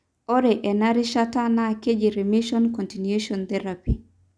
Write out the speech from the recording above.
ore ena rishata na kejii remission continuation therapy.